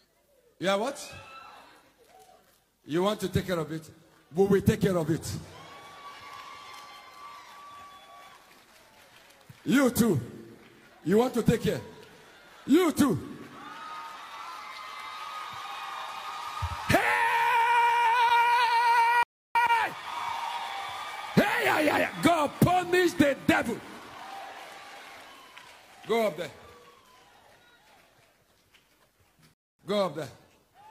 You are what? You want to take care of it? We will take care of it. You too. You want to take care? You too. devil. Go up there. Go up there.